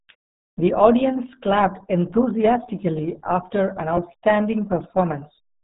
The audience clapped enthusiastically after an outstanding performance.